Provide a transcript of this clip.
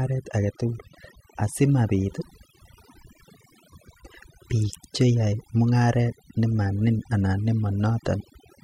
mungaret agetugul asimabit bik cheyae mungaret nemanoton ak